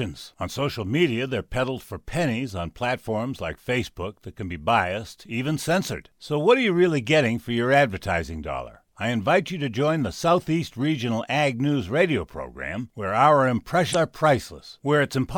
On social media, they're peddled for pennies on platforms like Facebook that can be biased, even censored. So, what are you really getting for your advertising dollar? I invite you to join the Southeast Regional Ag News radio program, where our impressions are priceless, where it's